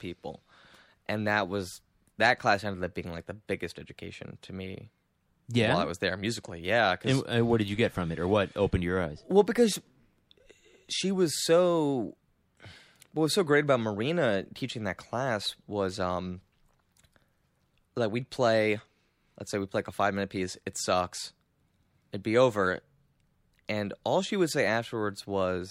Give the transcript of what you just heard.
people. And that was that class ended up being like the biggest education to me. Yeah. While I was there musically. Yeah, cuz what did you get from it or what opened your eyes? Well, because she was so what was so great about Marina teaching that class was um like we'd play let's say we play like a 5 minute piece, it sucks. It'd be over and all she would say afterwards was